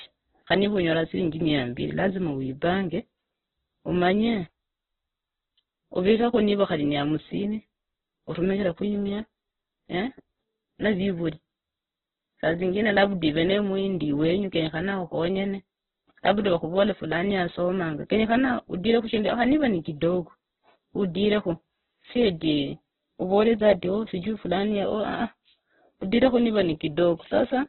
ninyola siringi hamsini nyananyana mwaka gwenigwo yani ndala huliza nzi ndi mutajiri, ndatangaku kutunga ichama siringi sarasini, ndutunguka siringi hamsini ichama, na ni vandetalaku zierefu zivili nindora aiyeyeye wa inze ni sonko sasa, ndazia ndio ndazia mpaka naduka avundu vutunga kandelere muchama ati zierefu zitano at least.